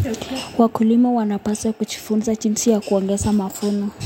Wakulima wanapaswa kujifunza jinsi ya kuongeza mavuno.